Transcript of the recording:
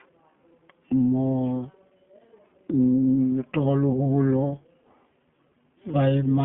mo ne tolo holo va e